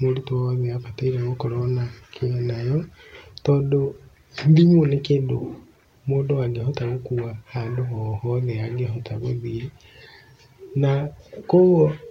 mũrutwo wothe abataire gũkorwo nayo, tondũ thimũ nĩ kĩndũ mũndũ angĩhota gũkua handũ hothe angĩhota gũthiĩ. Na koguo